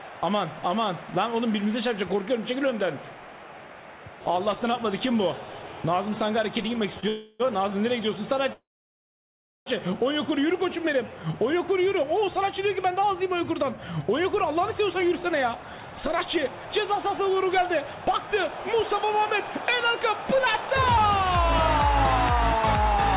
Aman aman. Lan oğlum birbirimize çarpacak korkuyorum. Çekil önden. Allah'tan atmadı kim bu? Nazım Sanga harekete girmek istiyor. Nazım nereye gidiyorsun Sanatçı? Oyukur yürü koçum benim. Oyukur yürü. O Sanatçı diyor ki ben daha hızlıyım oyukurdan. Oyukur Allah'ını seviyorsan yürüsene ya. Sanatçı ceza sahasına doğru geldi. Baktı Mustafa Mehmet en arka Plata.